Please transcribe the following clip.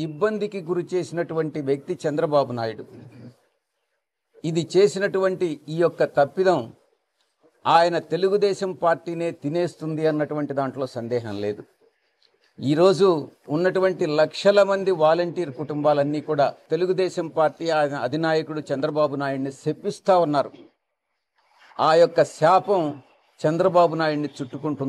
ఇబ్బందికి గురి చేసినటువంటి వ్యక్తి చంద్రబాబు నాయుడు ఇది చేసినటువంటి ఈ యొక్క తప్పిదం ఆయన తెలుగుదేశం పార్టీనే తినేస్తుంది అన్నటువంటి దాంట్లో సందేహం లేదు ఈరోజు ఉన్నటువంటి లక్షల మంది వాలంటీర్ కుటుంబాలన్నీ కూడా తెలుగుదేశం పార్టీ ఆయన అధినాయకుడు చంద్రబాబు నాయుడిని శప్పిస్తూ ఉన్నారు ఆ యొక్క శాపం చంద్రబాబు నాయుడిని చుట్టుకుంటుంది